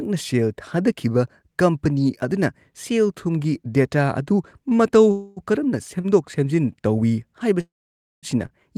ꯁꯦꯜ ꯊꯥꯗꯈꯤꯕ ꯀꯝꯄꯅꯤ ꯑꯗꯨꯅ ꯁꯦꯜ-ꯊꯨꯝꯒꯤ ꯗꯦꯇꯥ ꯑꯗꯨ ꯃꯇꯧ ꯀꯔꯝꯅ ꯁꯦꯝꯗꯣꯛ-ꯁꯦꯝꯖꯤꯟ ꯇꯧꯋꯤ ꯍꯥꯏꯕꯁꯤꯅ